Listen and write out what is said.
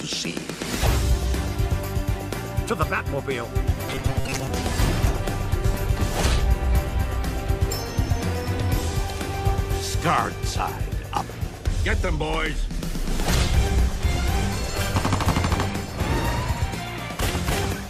to see. To the Batmobile. Scarred side up. Get them, boys.